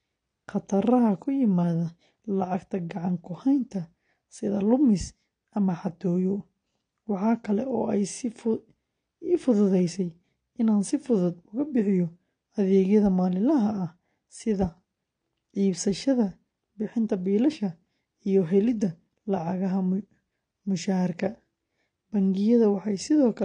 khataraha ku yimaada lacagta gacan ku haynta sida lumis ama xatooyo. Waxa kale oo ay ii fududaysay inaan si fudud uga bixiyo adeegyada maalinlaha ah sida iibsashada, bixinta biilasha, iyo helidda lacagaha mushaharka. Bangiyada waxay sidoo